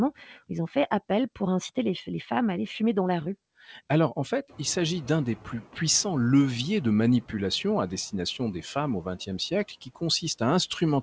Ils ont fait appel pour inciter les, femmes à aller fumer dans la rue. Alors en fait, il s'agit d'un des plus puissants leviers de manipulation à destination des femmes au XXe siècle qui consiste à